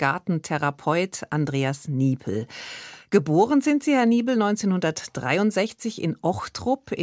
Gartentherapeut Andreas Niepel. Geboren sind Sie, Herr Niebel, 1963 in Ochtrup